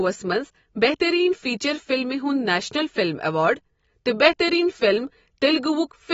منٛز بہترین feature film ہُنٛد نیشنل فلم ایوارڈ تہٕ بہترین فلم تیلگوُک